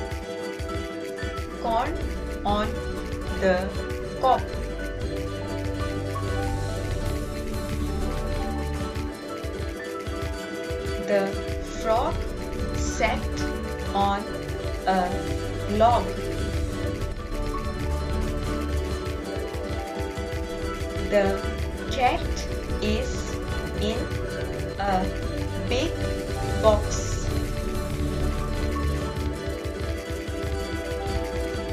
Corn on the cob. The frog set on a log. The cat is in a big box.